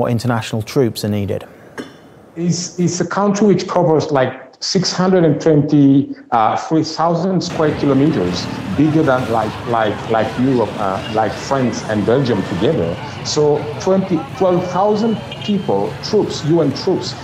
international troops are needed. It's, it's a country which covers like 623,000 uh, square kilometers, bigger than like, like, like Europe, uh, like France and Belgium together. So 12,000 people, troops, UN troops,